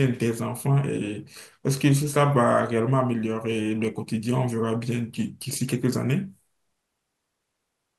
des enfants et est-ce que si ça va réellement améliorer le quotidien, on verra bien d'i- d'ici quelques années.